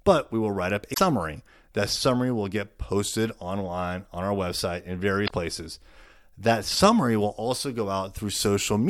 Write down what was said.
but we will write up summary that summary will get posted online on our website in various places. That summary will also go out through social